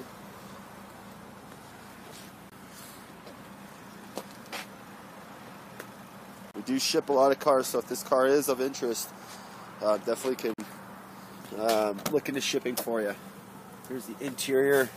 We do ship a lot of cars, so if this car is of interest, uh, definitely can um, look into shipping for you. Here's the interior.